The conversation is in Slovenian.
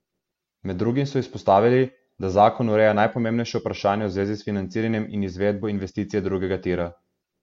Med drugim so izpostavili, da zakon ureja najpomembnejša vprašanja v zvezi s financiranjem in izvedbo investicije drugega tira.